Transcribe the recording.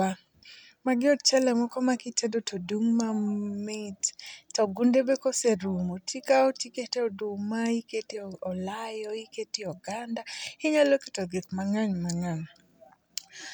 magie e ochele moko ma kitedo to dum mamit, to gunde be koserumo ti ikawo ti iketo e olayo, ikete oganda inyalo keto gik mange'ny mange'ny,